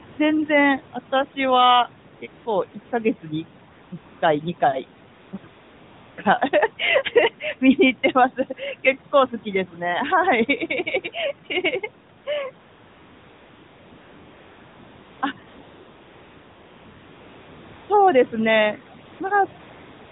全然、私は結構1ヶ月に1回、2回 見に行ってます。結構好きですね。はい。あ、そうですね。まあ、